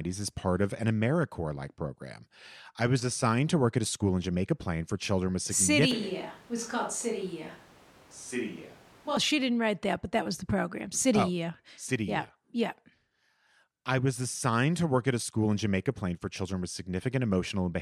as part of an AmeriCorps like program. I was assigned to work at a school in Jamaica Plain for children with significant. City Year. It was called City Year. City Year. Well, she didn't write that, but that was the program. City oh, Year. City yeah. Year. Yeah. I was assigned to work at a school in Jamaica Plain for children with significant emotional and